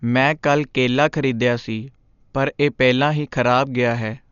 ਮੈਂ ਕੱਲ੍ਹ ਕੇਲਾ ਖ਼ਰੀਦਿਆ ਸੀ ਪਰ ਇਹ ਪਹਿਲਾਂ ਹੀ ਖ਼ਰਾਬ ਗਿਆ ਹੈ।